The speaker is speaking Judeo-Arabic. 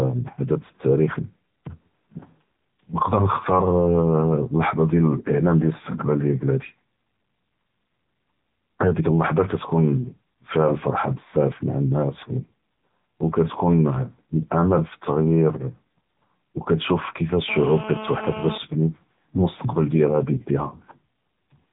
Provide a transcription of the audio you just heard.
ללחדת אלתאריחי נקדר נכ’תאר אללחטה דיאל לאיעלאן דיאל אלאסתיקלאל דיאל בלאדי، האדיק אללחטה כתכון פיהא אלפרחה בזאף מעא אנאס ו כתכון לאמאל פלתע’ייר ו כתשוף כיפאש אלשעוב כתתוח’ד באש תבני אלמסתקבל דיאלהא בידהא